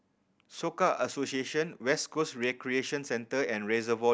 Soka Association West Coast Recreation Centre and Reservoir